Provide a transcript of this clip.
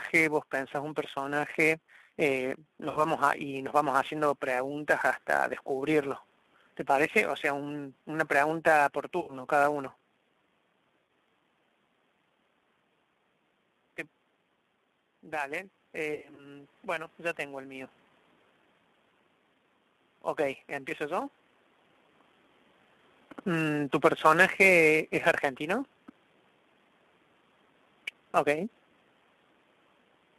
vos pensás un personaje, eh, nos vamos a, y nos vamos haciendo preguntas hasta descubrirlo. ¿Te parece? O sea, un- una pregunta por turno cada uno. Te- dale. em, bueno, ya tengo el mío. Ok, empiezo yo. Mm, ¿tu personaje es argentino? Ok.